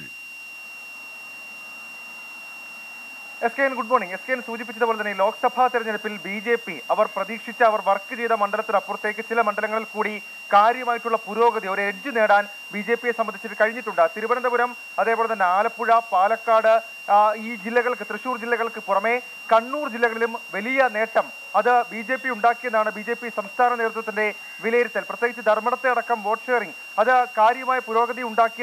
S K N good morning S K N സൂചിപ്പിച്ചതുപോലെ തന്നെ ലോക്സഭാ തെരഞ്ഞെടുപ്പിൽ ബി ജെ പി അവർ പ്രതീക്ഷിച്ച അവർ വർക്ക് ചെയ്ത മണ്ഡലത്തിനപ്പുറത്തേക്ക് ചില മണ്ഡലങ്ങളിൽ കൂടി കാര്യമായിട്ടുള്ള പുരോഗതി ഒരു എഡ്ജ് നേടാൻ ബി ജെ പിയെ സംബന്ധിച്ചിട്ട് കഴിഞ്ഞിട്ടുണ്ട് തിരുവനന്തപുരം അതേപോലെ തന്നെ ആലപ്പുഴ പാലക്കാട് ഈ ജില്ലകൾക്ക് തൃശൂർ ജില്ലകൾക്ക് പുറമെ കണ്ണൂർ ജില്ലകളിലും വലിയ നേട്ടം അത് ബി ജെ പി ഉണ്ടാക്കിയെന്നാണ് ബി ജെ പി സംസ്ഥാന നേതൃത്വത്തിന്റെ വിലയിരുത്തൽ പ്രത്യേകിച്ച് ധർമ്മടത്തെ അടക്കം വോട്ട് ഷെയറിംഗ് അത് കാര്യമായ പുരോഗതി ഉണ്ടാക്കിയെന്ന